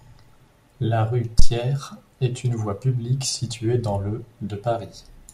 La rue Thiers est une voie publique située dans le de Paris.